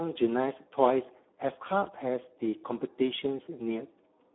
gymnast twice as hard as the competitions neared